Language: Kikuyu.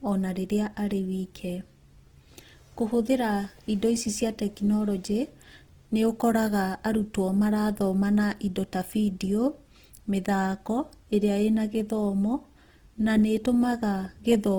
onarĩrĩa arĩ wike. Kũhũthĩra indo ici cia tekinoronjĩ, nĩ ũkoraga arutwo marathoma na indo ta bindio, mĩthako ĩrĩa ĩna gĩthomo na nĩ ĩtũmaga gĩthomo